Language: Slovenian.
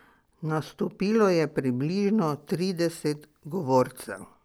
Nastopilo je približno trideset govorcev.